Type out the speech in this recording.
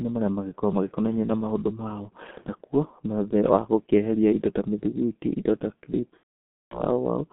marĩa magĩkoragwo magĩkonainie na maũndũ mao. Nakuo na thengia wa gũkĩeheria indo ta mĩthuguiti, indo ta crips wow wow